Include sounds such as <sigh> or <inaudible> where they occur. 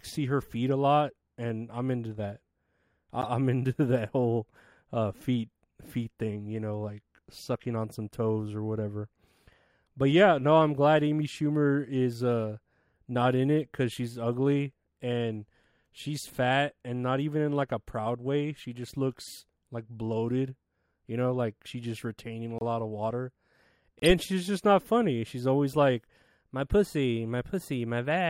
see her feet a lot, and I'm into that. I- am <laughs> into that whole uh, feet feet thing, you know, like sucking on some toes or whatever. But yeah, no, I'm glad Amy Schumer is uh, not in it because she's ugly and she's fat and not even in like a proud way. She just looks like bloated, you know, like she's just retaining a lot of water. And she's just not funny. She's always like my pussy, my pussy, my